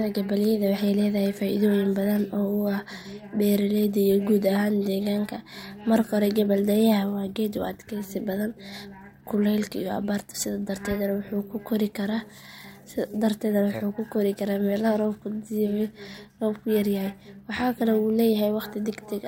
gabbaldayaha waxay leedahay faa’iidooyin badan oo ah beeraleyda iyo guud ahaan deegaanka. Marka hore, gabbaldayuhu waa geed u adkaysi badan abaaraha iyo kuleylka, sidaa darteed wuxuu ku kori karaa meelaha ay roobka ku yaryahay. Waxa kale oo uu leeyahay waqti degdeg